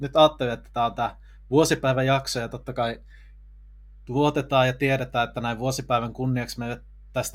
nyt ajattelee, että tämä on tämä jakso ja totta kai luotetaan ja tiedetään, että näin vuosipäivän kunniaksi meille tästä